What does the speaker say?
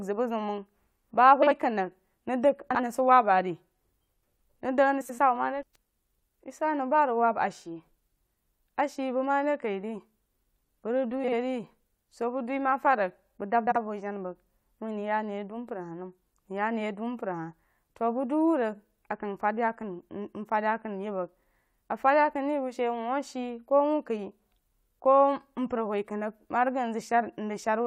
zəng bu zeun məng ba wuh kan rig nən dəng a nəng sak wab ba ri nən dəng a nəng sid sa bəng ma de kah yi sa nəm ba n rig wab a she a she loəng madi kah ri bəng rig du yi ri su bu duyi ma fad rig bəng dan wuh jana bəng wai nəng ya anəng yi du mpər hah nam nən ya a nəng yi du mpər hah to bəng du wuh rig a kan sad yakanu anfad yakenu ye bəng a fad yakanu rig yi bəng shi wuu a she ko wuu kah ko mpər a wah kan rig ma rig gang zəng sher shan wu